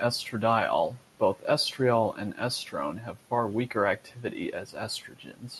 estradiol, both estriol and estrone have far weaker activity as estrogens.